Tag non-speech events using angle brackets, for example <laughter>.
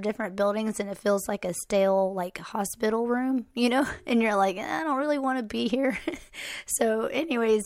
different buildings and it feels like a stale, like hospital room, you know, <laughs> and you're like, I don't really want to be here. <laughs> so, anyways,